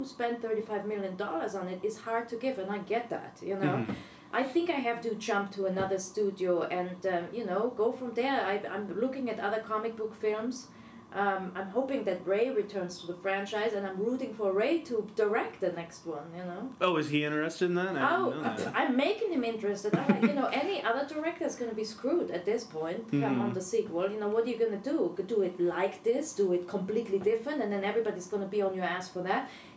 who spend $35 million on it is hard to give, and I get that, you know. Mm-hmm. I think I have to jump to another studio and um, you know go from there. I, am looking at other comic book films. Um, I'm hoping that Ray returns to the franchise, and I'm rooting for Ray to direct the next one. You know. Oh, is he interested in that? I oh, that. I'm making him interested. Like, you know, any other director is going to be screwed at this point. Mm. Come on mm-hmm. the sequel. You know, what are you going to do? Do it like this? Do it completely different? And then everybody's going to be on your ass for that.